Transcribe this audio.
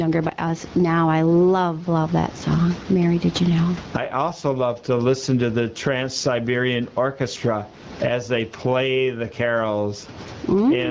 younger, but as now I love love that song. Mary, did you know? I also love to listen to the Trans Siberian Orchestra as they play the carols. Mm. And